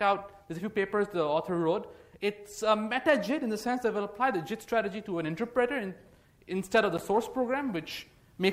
out, there's a few papers the author wrote. It's a meta JIT in the sense that it will apply the JIT strategy to an interpreter in, instead of the source program, which makes